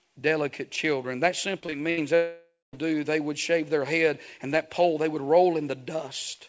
delicate children. That simply means that's do. They would shave their head, and that pole they would roll in the dust.